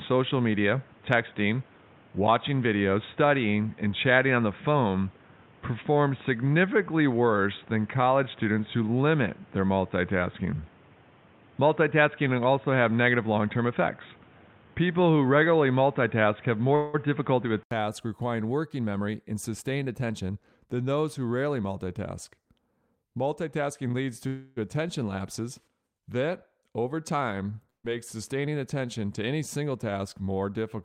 social media, texting, watching videos, studying, and chatting on the phone, perform significantly worse than college students who limit their multitasking. Multitasking can also have negative long term effects. People who regularly multitask have more difficulty with tasks requiring working memory and sustained attention than those who rarely multitask. Multitasking leads to attention lapses that, over time, makes sustaining attention to any single task more difficult.